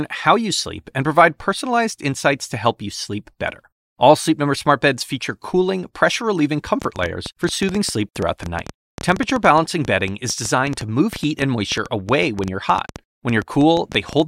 how you sleep and provide personalized insights to help you sleep better. All Sleep Number smart beds feature cooling, pressure relieving comfort layers for soothing sleep throughout the night. Temperature balancing bedding is designed to move heat and moisture away when you're hot. When you're cool, they hold